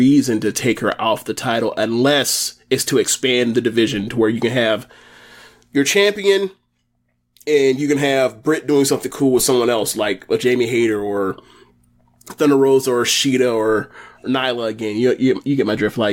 reason to take her off the title unless it's to expand the division to where you can have your champion and you can have Britt doing something cool with someone else, like a Jamie Hayter or Thunder Rosa or Shida or Nyla again. You you, you get my drift. Like